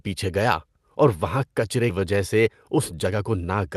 پیچھے گیا اور وہاں کچرے وجہ سے اس جگہ کو ناگوار